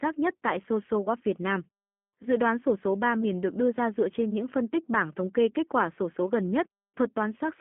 xác nhất tại SoSoWap Việt Nam. Dự đoán sổ số 3 miền được đưa ra dựa trên những phân tích bảng thống kê kết quả sổ số gần nhất, thuật toán xác